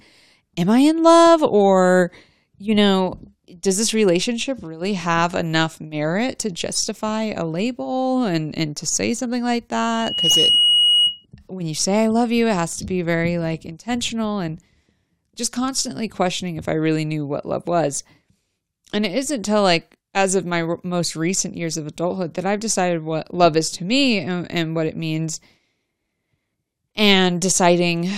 am I in love? Or, you know, does this relationship really have enough merit to justify a label and, and to say something like that? Because it, when you say I love you, it has to be very like intentional and just constantly questioning if I really knew what love was. And it isn't until like as of my r- most recent years of adulthood that I've decided what love is to me and, and what it means and deciding